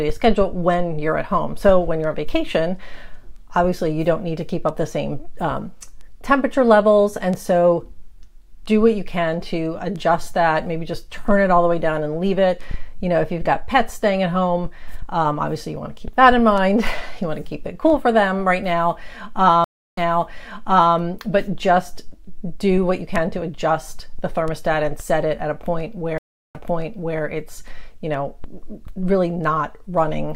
schedule when you're at home. So when you're on vacation, obviously you don't need to keep up the same um, temperature levels. And so do what you can to adjust that. Maybe just turn it all the way down and leave it. You know, if you've got pets staying at home, um, obviously you want to keep that in mind. You want to keep it cool for them right now. Um, but just do what you can to adjust the thermostat and set it at a point where it's, you know, really not running